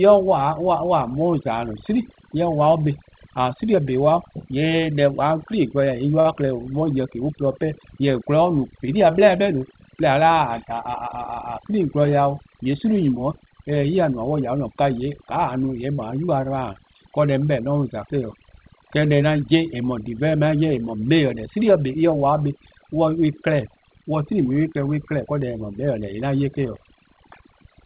:za-dih :a-a'a: :gwie:+ en 'ye 'kpa po-eh. :mor :a-a' :gwie:+ po-eh 'kpa :yee' :mor a clean gwlor ya-dih, :yee' nyor+ klehkpeh :an mu-a 'de yi-' :yee' an :porluh 'pehn-dih. Gwlor no :peli' 'suh 'suh 'de :a: :yee' :gwie:+ :nyni-' 'yi, :yee' eh se 'yi-dih :nmor. :mor on :hya 'de an-a' 'kaa-ih, :yee' eh mu :a 'yuba 'dba-'. 'Deh 'on 'beh-dih: 'on 'ye-a :za eh 'o. Deh 'an 'ye-a :eh no-a major: deh 'de development deh 'di eh-: no, :gwie'+ 'ye 'kpa po-eh, on 'ye-ih clear, on 'ye :gwie:+ :daa clear. Eh-: no major deh 'an 'ye.